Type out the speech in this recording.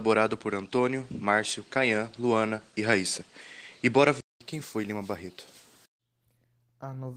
elaborado por Antônio, Márcio, Caian, Luana e Raíssa. E bora ver quem foi Lima Barreto. Há